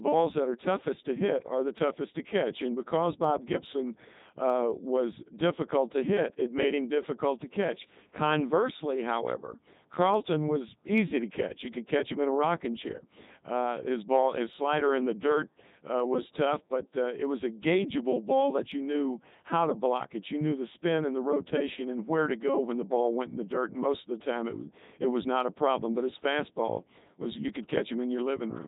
balls that are toughest to hit are the toughest to catch, and because Bob Gibson uh, was difficult to hit, it made him difficult to catch. Conversely, however, Carlton was easy to catch. You could catch him in a rocking chair. Uh, his ball, his slider in the dirt uh, was tough, but uh, it was a gaugeable ball that you knew how to block it. You knew the spin and the rotation and where to go when the ball went in the dirt. Most of the time, it, it was not a problem. But his fastball was you could catch him in your living room.